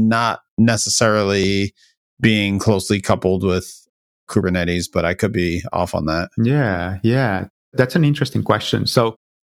not necessarily being closely coupled with Kubernetes, but I could be off on that. Yeah, yeah. That's an interesting question. So